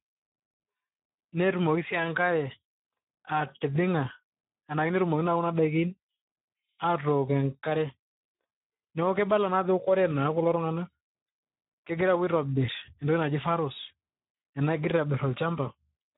netumoki sii enkare atijing'a naa petunoki kuna daikin atok enkare. Neeku kibala naa ajo ore kulo tung'ana kegira apuo aitobir entoki naji faros enaa egira aitobir olchamba